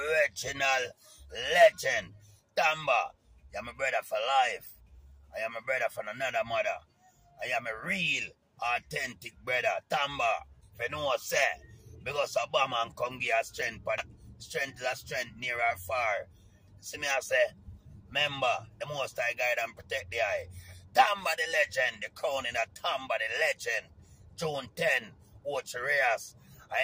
original legend. Tamba. I am a brother for life. I am a brother from another mother. I am a real, authentic brother. Tamba. If you know what I say. Because Obama and come are strength. But strength is strength near or far. See me, I say, member, the most I guide and protect the eye. Tamba the legend, the in of Tamba the legend. June 10, Ocho Rios. I